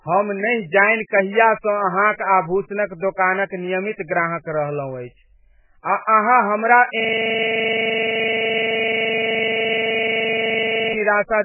हम नहि जानि कहियासँ अहाँक आभूषणक दोकानक नियमित ग्राहक रहलहुँ अछि, आ अहाँ हमरा निराशाजनक